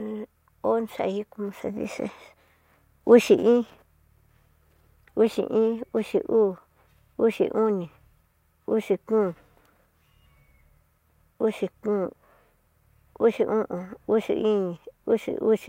once ahi como se dice, uxi iin, uxi uu, uxi oni, oxi kom, oxi kom, uxi o'on, uxi íín, uxi uxi,